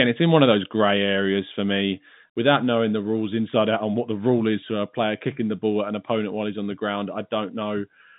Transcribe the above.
it's in one of those grey areas for me. Without knowing the rules inside out on what the rule is for a player kicking the ball at an opponent while he's on the ground, I don't know.